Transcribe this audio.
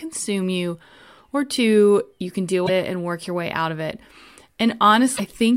consume you, or two, you can deal it and work your way out of it. And honestly, I think